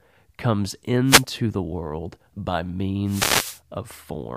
comes into the world by means of form.